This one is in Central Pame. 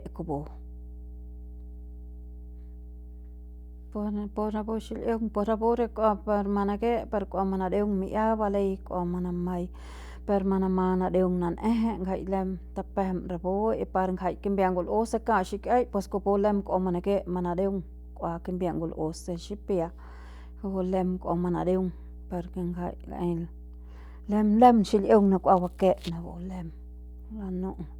kupu pur napu xil'iung pu rapu re kua peuk manake par kua manadeung mi'ia balei kua manamai par manama nadeung na'eje ngjai lem tapejem rapu y par ngjai kimbiep ngul'us takal xikiau pus kupu lem kua manake manadeung k'ua kimbiep ngul'us se xipia kupu lem kua manadeung par ke ngjai laei lem lem xil'iung ne kua bake napu lem lanun'u